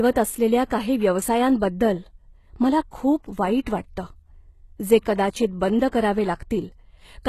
असलेल्या काही व्यवसायांबद्दल मला खूप वाईट वाटतं, जे कदाचित बंद करावे लागतील